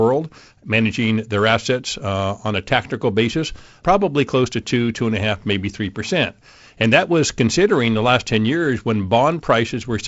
world, managing their assets uh, on a tactical basis? Probably close to two, two and a half, maybe three percent. And that was considering the last 10 years when bond prices were